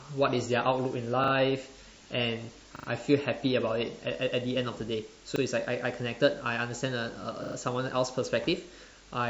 what is their outlook in life and I feel happy about it at at at the end of the day so it's like I I connected I understand uh uh someone else perspective